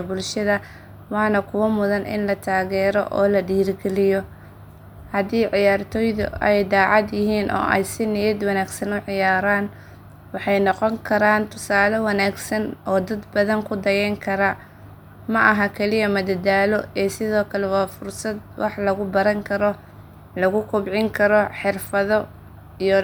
bulshada waana kuwo mudan in la taageero oo la dhiirrigeliyo. Haddii ciyaartoydu ay daacad yihiin oo ay si niyad wanaagsan u ciyaaraan, waxay noqon karaan tusaale wanaagsan oo dad badan ku dayan karaan. Ma aha kaliya madadaalo ee sidoo kale waa fursad wax lagu baran karo, lagu kobcin karo xirfado iyo